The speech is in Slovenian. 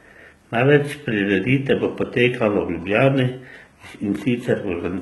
Največ prireditev bo potekalo v Ljubljani, in sicer v